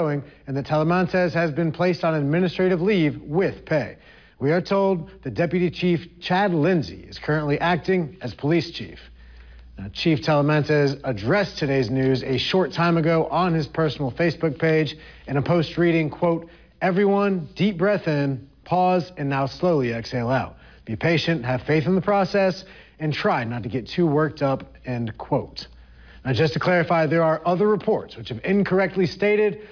and that Talamantez has been placed on administrative leave with pay. We are told that Deputy Chief Chad Lindsay is currently acting as police chief. Now, Chief Talamantez addressed today's news a short time ago on his personal Facebook page in a post reading, quote, Everyone, deep breath in, pause, and now slowly exhale out. Be patient, have faith in the process, and try not to get too worked up, end quote. Now, just to clarify, there are other reports which have incorrectly stated